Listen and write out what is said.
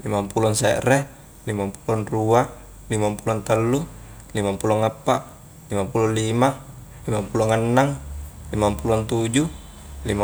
limang pulo se're, limang pulo rua, limang pulo tallu, limang pulo appa, limang pulo lima, limang pulo annang, limang pulo tuju, limang